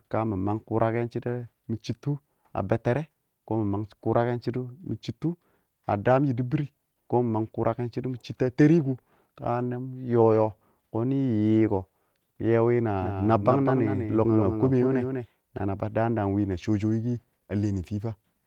ka mɪ mang kʊrakɛ kɛko a dur kɛmbɪr mɪ chittu a bɛttɛrɛ kɔn mang kʊrakɛn shɪdo mɪ chitttu a daam yidi bɪr kʊ, kʊn mang kʊrakɛn shɪdo mi chittu a tɛrri kʊ ka mɪ, yɔ yɔ, yɛ wɪ na nabbang nɪ lɔngɛ a kɔmɛ kʊ nana ba daam daam yɛ wɪ na shosho wɪlɪ kɪ, a lɛm fɪ fɛ